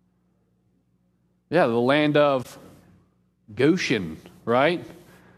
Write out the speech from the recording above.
Yeah, the land of Goshen, right?